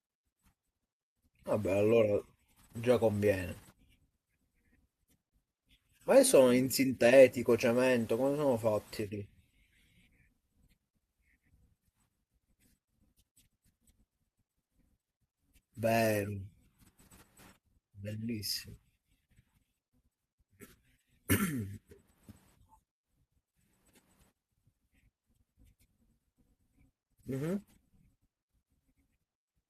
Vabbè, allora già conviene. Ma io sono in sintetico, cemento, come sono fatti lì? Vero, bellissimo. Mhm,